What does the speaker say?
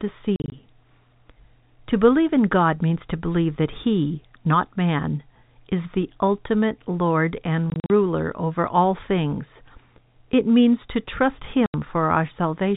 the sea. To believe in God means to believe that He, not man, is the ultimate Lord and ruler over all things. It means to trust Him for our salvation